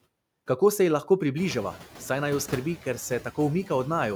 Kako se ji lahko približava, saj naju skrbi, ker se tako umika od naju?